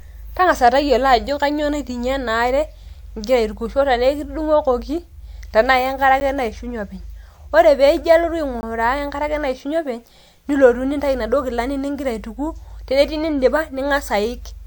tang'asa tayiolo ajo kainyoo naiting'ie ena aare igira aitukisho tenaa ekitudung'okoki tenaa ke nkare ake naishunye openy, Ore piijalotu aing'uraa enkare ake naishunye openy, nilotu nintayu naduo kilani nigira aituku, tenetii nin'dipa ning'as aik,